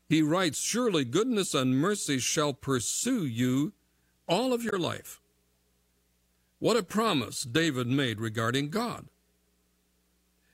He writes, Surely goodness and mercy shall pursue you all of your life. What a promise David made regarding God.